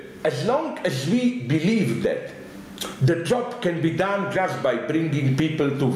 as long as we believe that, the job can be done just by bringing people to